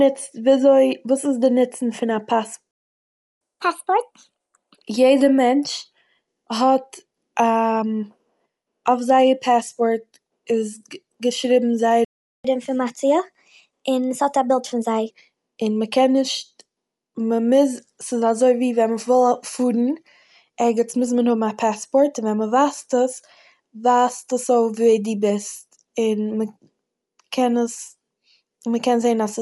מ'נוצט- וויזוי- וואס איז די נוצען פון א פאס- פאספארט? יעדע מענטש האט אויף זייער פאספארט איז גע- געשריבן זייער אינפערמאציע און ס'האט א בילד פון זיי און מ'קען נישט- מ'מיז- ס'איז אזויווי ווען מ'וויל א- פארן ערגעץ מוז מען האבן א פאספארט און ווען מ'ווייזט עס ווייזט עס אויף ווער דו ביסט און מ'קען עס- מ'קען זעהן אז